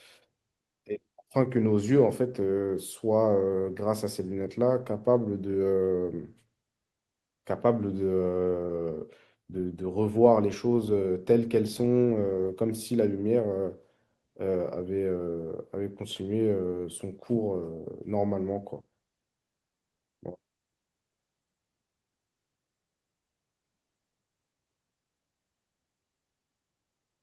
et afin que nos yeux en fait euh, soient euh, grâce à ces lunettes-là capables de, euh, capable de, euh, euh, de, de revoir les choses euh, telles qu'elles sont, euh, comme si la lumière euh, euh, avait, euh, avait continué euh, son cours euh, normalement, quoi. Bon.